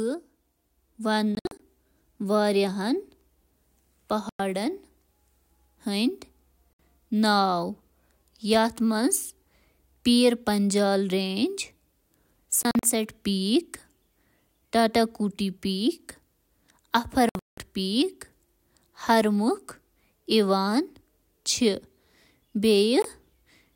ہندوستانَس منٛز چھِ کینٛہہ پہاڑ، جھیٖل تہٕ دٔریاو: پہاڑ ہندوستانٕک کینٛہہ تھدِ پہاڑَن منٛز چھِ شٲمِل: ماؤنٹ کنگچن جنگا: ٲٹھ ساس پانٛژ ہتھ نَمتھ اَٹھہٕ, میٹر۔ ماؤنٹ نندا دیوی: ستھ ساس ٲٹھ ہتھ شُراہ, میٹر۔ ماؤنٹ کمیٹ: ستھ ساس ستھ ہتھ پنژاہ شےٚ,